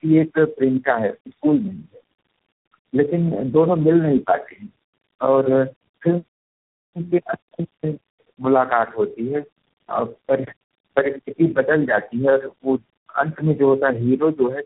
एक प्रेमिका है स्कूल में ही है लेकिन दोनों मिल नहीं पाते हैं और फिल्म के अंत में मुलाकात होती है और परिस- परिस्थिति बदल जाती है और वो अंत में जो होता है हीरो जो है